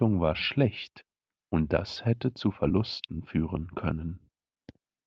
war schlecht, und das hätte zu Verlusten führen können.